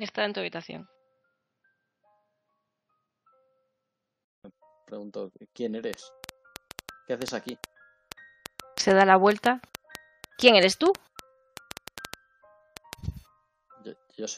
Está en tu habitación. Ah, pregunto, ¿quién eres? ¿Qué haces aquí? Se da la vuelta, ¿Quién eres tú? Yo, soy